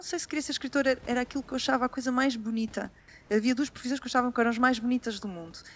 sei se queria ser escritora era aquilo que eu achava a coisa mais bonita. Havia duas profissões que eu achava que eram as mais bonitas do mundo.